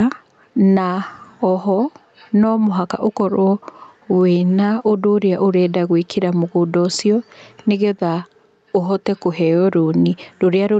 na o ho no mũhaka ũkorwo wĩna ũndũ ũrĩa ũrenda gwĩkĩra mũgũnda ũcio, nĩgetha ũhote kũheyo rũni rũrĩa